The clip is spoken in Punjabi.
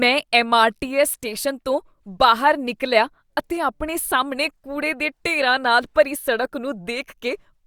ਮੈਂ ਐੱਮਆਰਟੀਐੱਸ ਸਟੇਸ਼ਨ ਤੋਂ ਬਾਹਰ ਨਿਕਲਿਆ ਅਤੇ ਆਪਣੇ ਸਾਹਮਣੇ ਕੂੜੇ ਦੇ ਢੇਰਾਂ ਨਾਲ ਭਰੀ ਸੜਕ ਨੂੰ ਦੇਖ ਕੇ